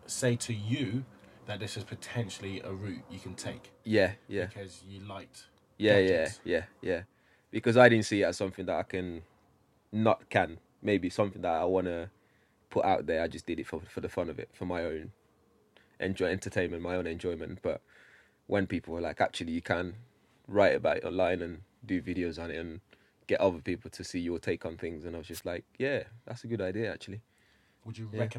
say to you that this is potentially a route you can take yeah yeah because you liked yeah, gadgets. yeah, yeah, yeah. Because I didn't see it as something that I can, not can maybe something that I want to put out there. I just did it for for the fun of it, for my own enjoy entertainment, my own enjoyment. But when people were like, actually, you can write about it online and do videos on it and get other people to see your take on things, and I was just like, yeah, that's a good idea actually. Would you yeah.